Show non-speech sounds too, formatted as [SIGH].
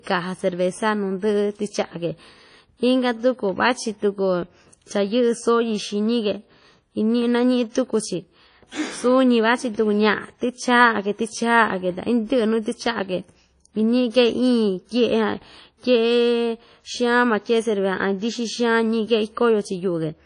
caja cerveza nuu ndɨꞌɨ tɨchaꞌa‑ke inka tuku vachi tuku cha yɨꞌɨ soo yɨꞌɨ xiñi‑ke iñiꞌi inañiꞌi tuku‑chi suñi vachi tu ñaꞌa tichaꞌa‑ke tichaꞌa‑ke ta indɨꞌɨ nuu tichaꞌa‑ke iñiꞌke iin tyeꞌe ha tyeꞌe xaan van tyeꞌe cerv [HESITATION] ndɨxɨ xaan iñiꞌi‑ke ikoyo‑chi yuꞌu‑ke